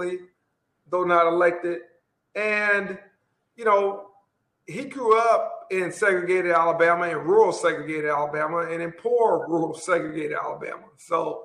though not elected, and you know he grew up in segregated Alabama, in rural segregated Alabama, and in poor rural segregated Alabama. So